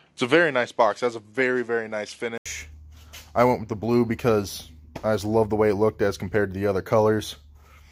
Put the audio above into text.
It's a very nice box. It has a very, very nice finish. I went with the blue because I just love the way it looked as compared to the other colors.